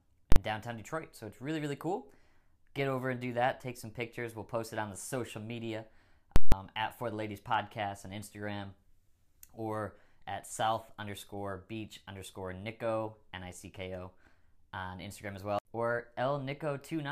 in downtown Detroit. So it's really really cool. Get over and do that. Take some pictures. We'll post it on the social media um, at For the Ladies Podcast on Instagram or at South underscore Beach underscore Nico N I C K O on Instagram as well or L Nico two